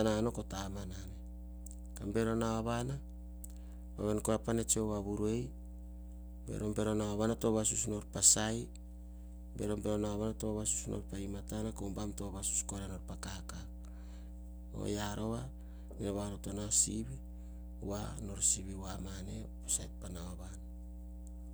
asinano toh tamanane vene panane tsoe voa vurue. bero bero nauovana to vavasus nor pah imata. Koh bam pah kakak. Oyia rova nene vaonoto asivi voapapana pa pa nauova. Tsiako pa arvati tso tsiako ahenu peo. Oyia rova atsi sivi nor sivi ane pah tsene vasisio tsuk avasikiro. Hubam taim nara popoka tsinora vasikiro. Ovia rova atsi sivi nor sivi ane kene vasisio tsuk nu ava sikiro, vasikiro berobero ti to berea ats enor peo pah geno rova berobero tina taba buana nugusana taene pama ta rior. Avasikiro geatanakave ovia